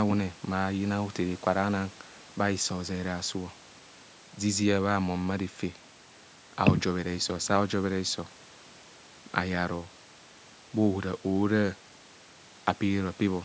awune mma ayina hothene kwara anang bha hisi oʒene asu zizia bha mam. bhare fe, aojebherr hisi sa ojebhere ho ayeng aro bhaohora hora, apip repid.